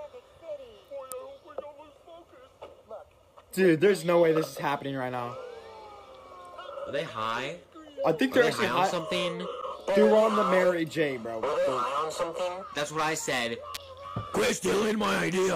Dude, there's no way this is happening right now. Are they high? I think they're they actually high, high on something. They are on the Mary J, bro. they high on something? That's what I said. Quit stealing my idea.